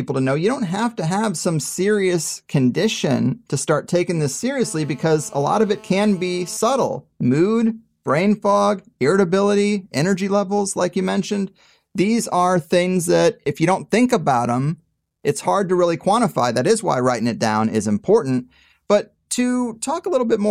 to know. You don't have to have some serious condition to start taking this seriously because a lot of it can be subtle mood, brain fog, irritability, energy levels, like you mentioned. These are things that, if you don't think about them, it's hard to really quantify. That is why writing it down is important. But to talk a little bit more